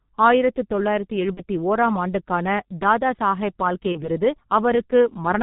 ஆயிரத்து தொள்ளாயிரத்தி எழுபத்தி ஓராம் ஆண்டுக்கான தாதாசாகேப் பால்கே விருது அவருக்கு